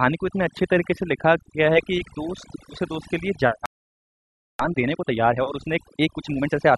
कहानी को इतने अच्छे तरीके से लिखा गया है कि एक दोस्त दूसरे दोस्त के लिए जान देने को तैयार है और उसने एक, एक कुछ मोमेंट्स ऐसे आते